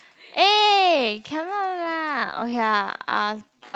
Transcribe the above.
eh cannot lah okay lah I'll